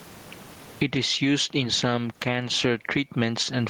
It is used in some cancer treatments and